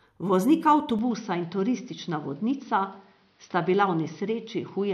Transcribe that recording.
Voznik avtobusa in turistična vodnica sta bila v nesreči huje